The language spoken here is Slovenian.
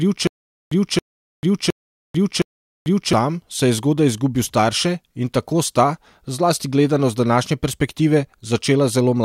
sam, saj je zgodaj izgubil starše, in tako sta, zlasti gledano z današnje perspektive, začela zelo